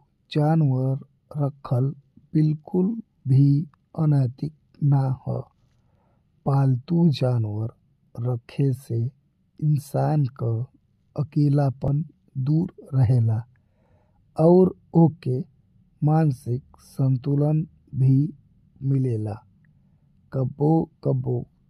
जानवर राखल बिलकुल भी अनैतिक ना हा पालतु जनवर रखे से इंसान का अकेलापन दूर रहेला। और ओके मानसिक संतुलन भी मिलेला कबो-कबो